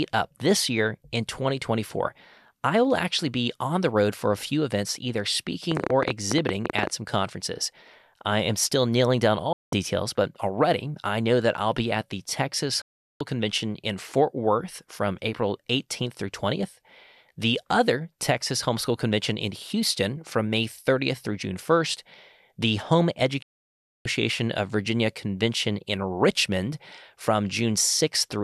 up this year in 2024, I will actually be on the road for a few events, either speaking or exhibiting at some conferences. I am still nailing down all details, but already I know that I'll be at the Texas Convention in Fort Worth from April 18th through 20th, the other Texas Homeschool Convention in Houston from May 30th through June 1st, the Home Educators Association of Virginia Convention in Richmond from June 6th through